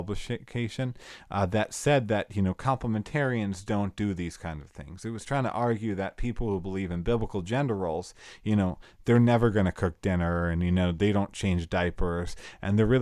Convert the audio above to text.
publication, uh, that said that you know complementarians don't do these kind of things. It was trying to argue that people who believe in biblical gender roles, you know, they're never going to cook dinner and you know they don't change diapers and they're